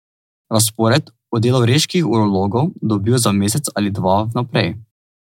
Razpored o delu reških urologov dobijo za mesec ali dva v naprej.